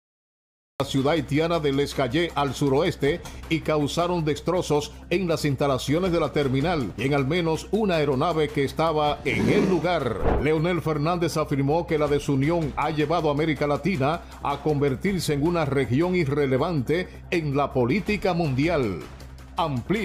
la ciudad haitiana de Calles, al suroeste y causaron destrozos en las instalaciones de la terminal y en al menos una aeronave que estaba en el lugar. Leonel Fernández afirmó que la desunión ha llevado a América Latina a convertirse en una región irrelevante en la política mundial. Amplíe